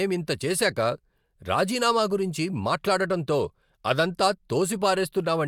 మేం ఇంత చేసాక, రాజీనామా గురించి మాట్లాడటంతో అదంతా తోసిపారేస్తున్నవంటే